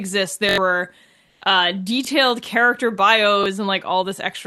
exist, there were uh, detailed character bios and like all this extra